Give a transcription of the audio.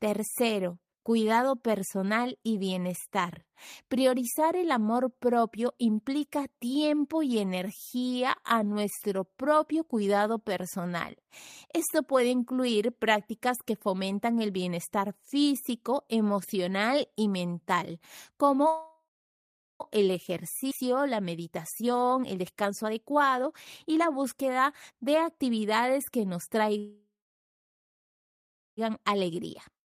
Tercero, cuidado personal y bienestar. Priorizar el amor propio implica tiempo y energía a nuestro propio cuidado personal. Esto puede incluir prácticas que fomentan el bienestar físico, emocional y mental, como el ejercicio, la meditación, el descanso adecuado y la búsqueda de actividades que nos traigan alegría.